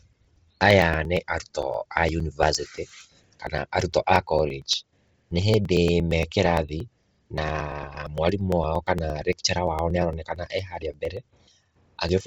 Aya nĩ arutwo a university kana arutwo a college. Nĩ hĩndĩ me kĩrathi na mwarimũ wao kana lecturer wao nĩ aronekana e harĩa mbere,